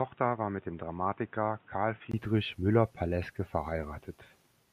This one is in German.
Tochter war mit dem Dramatiker Carl Friedrich Müller-Palleske verheiratet.